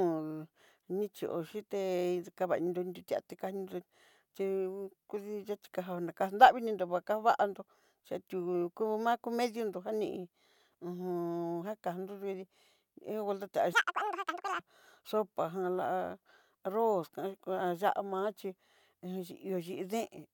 chón nicho'o xhité kava nriuti tiatika nrú xhi kudí yachí kaja nravininró vakavandó chetú va'a k édio nró ani'i uju kaja nruí nridí ihó vuelta tiaya kuando nró jakandó kuelá sopa jan lá arroz kan kuá ya'á maxhí hó xhin deen.